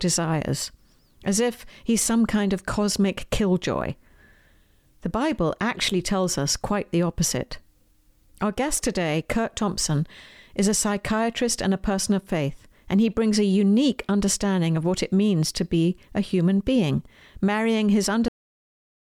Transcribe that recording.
desires, as if He's some kind of cosmic killjoy. The Bible actually tells us quite the opposite. Our guest today, Curt Thompson, is a psychiatrist and a person of faith, and he brings a unique understanding of what it means to be a human being, marrying his understanding